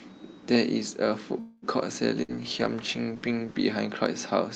there is a food court selling Hum Chim Peng behind Cloyd's house